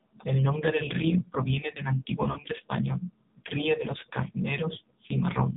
El nombre del río proviene del antiguo nombre español, río de los Carneros Cimarrón.